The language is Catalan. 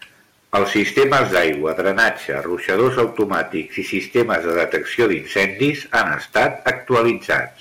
Els sistemes d'aigua, drenatge, ruixadors automàtics i sistemes de detecció d'incendis han estat actualitzats.